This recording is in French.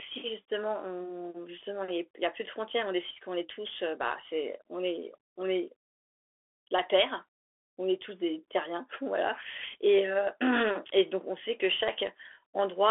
si justement, on, justement, il n'y a plus de frontières, on décide qu'on est tous, euh, bah, c'est, on est, on est la Terre, on est tous des terriens, voilà. Et, euh, et donc, on sait que chaque endroit